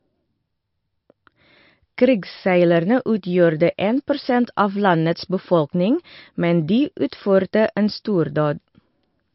Krigsseilerne utgjorde 1 % av landets befolkning, men de utførte en stordåd.